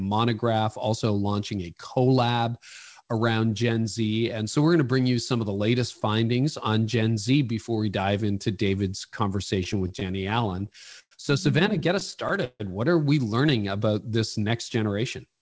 monograph, also launching a collab around Gen Z. And so we're going to bring you some of the latest findings on Gen Z before we dive into David's conversation with Jennie Allen. So, Savannah, mm-hmm. get us started. What are we learning about this next generation?